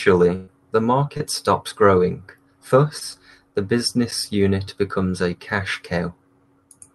Eventually, the market stops growing; thus, the business unit becomes a "cash cow".